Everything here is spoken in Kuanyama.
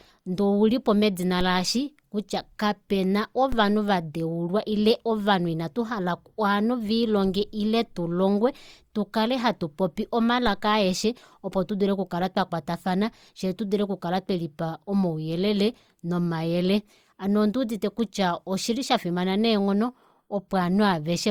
ndee oulipo medina laashi kutya kapena ovanhu vadeulwa ile ovanhu inatuhala oku ovanhu viilonge ile tulongwe tukale hatupopi omalaka aeshe opo tudule okukala twakwatafana fyee tudule okukala twelipa omauyelele nomayele hano ondiudite kutya oshili shafimana neenghono opo ovanhu aveshe